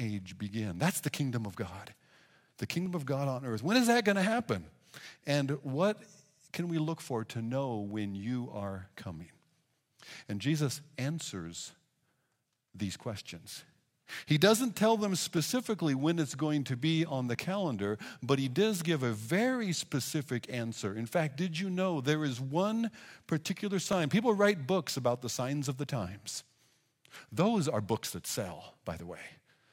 age begin? That's the kingdom of God, the kingdom of God on earth. When is that going to happen? And what can we look for to know when you are coming? And Jesus answers these questions. He doesn't tell them specifically when it's going to be on the calendar, but he does give a very specific answer. In fact, did you know there is one particular sign? People write books about the signs of the times. Those are books that sell, by the way.